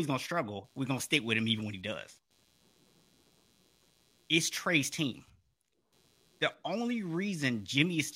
he's going to struggle. We're going to stick with him even when he does. It's Trey's team. The only reason Jimmy is